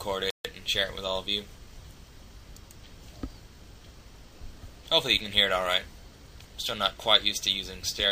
record it and share it with all of you. Hopefully you can hear it alright. Still not quite used to using stereo